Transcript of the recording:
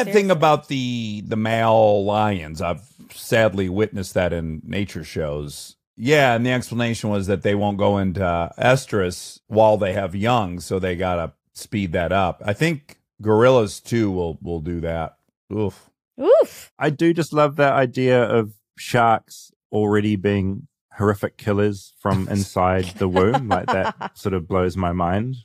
that thing about the the male lions. I've sadly witnessed that in nature shows. Yeah, and the explanation was that they won't go into estrus while they have young, so they gotta speed that up. I think gorillas too will will do that. Oof. Oof. I do just love that idea of sharks already being horrific killers from inside the womb. Like that sort of blows my mind.